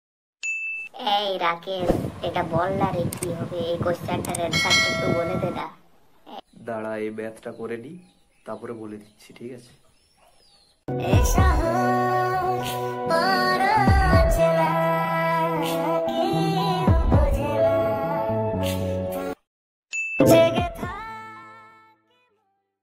এই রাকেশ এটা বল না রে কি হবে এই কোশ্চেনটার অ্যান্সার একটু বলে দে না দাঁড়া এই ম্যাথটা করে নি তারপরে বলে দিচ্ছি ঠিক আছে